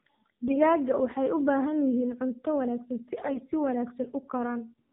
Digaagga waxay u baahan yihiin cunto wanaagsan si ay si wanaagsan u koraan.